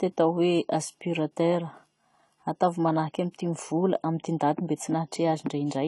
ty atao hoe aspirateur? Ataovy manahky amy ty mivola amy ty ndaty mbe tsy nahatrea azy ndre indraiky